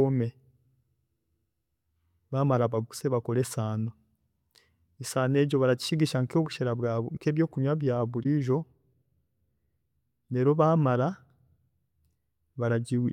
gwoome, bamara baguse bakore ensaano. Ensaano egyo baragishigisha nkobushera, nkebyokunywa bya buriijo reero bamara bara